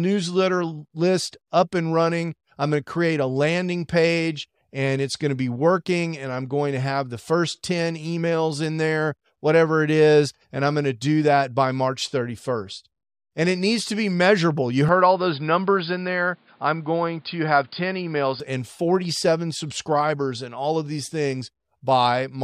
newsletter list up and running. I'm going to create a landing page and it's going to be working. And I'm going to have the first 10 emails in there, whatever it is. And I'm going to do that by March 31st and it needs to be measurable. You heard all those numbers in there. I'm going to have 10 emails and 47 subscribers and all of these things by